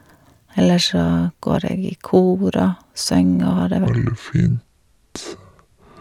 Ellers så går jeg i kor og synger og har det veldig fint